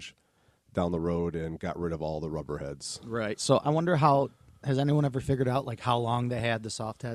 down the road and got rid of all the rubber heads. Right. So I wonder how has anyone ever figured out like how long they had the soft heads